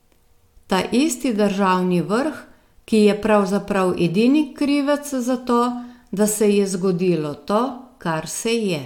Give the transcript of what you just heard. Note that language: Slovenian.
Taisti državni vrh, ki je pravzaprav edini krivec za to, da se je zgodilo to, kar se je.